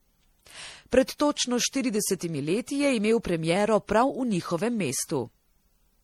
Pred točno štiridesetimi leti je imel premiero prav v njihovem mestu.